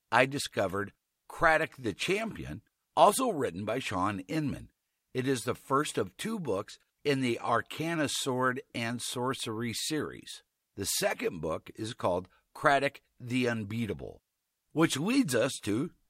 I discovered Kradak the Champion, also written by Shawn Inmon. It is the first of two books in the Arkana Sword and Sorcery series. The second book is called Kradak the Unbeatable, which leads us to